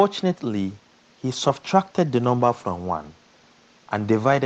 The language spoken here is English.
Unfortunately, he subtracted the number from 1 and divided